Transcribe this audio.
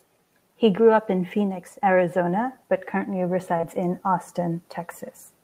He grew up in Phoenix, Arizona, but currently resides in Austin, Texas.